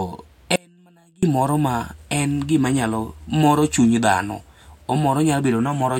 gimoro ma en gimanyalo moro chuny dhano omoro onyalo bedo ni o moro